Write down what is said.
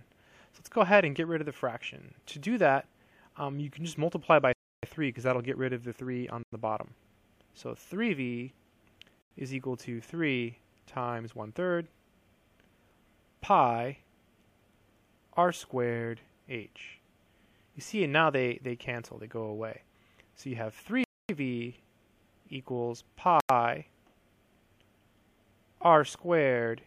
So let's go ahead and get rid of the fraction. To do that, um, you can just multiply by 3 because that'll get rid of the 3 on the bottom. So 3v is equal to 3 times 1 third pi r squared h. You see, and now they, they cancel, they go away. So you have 3v equals pi r squared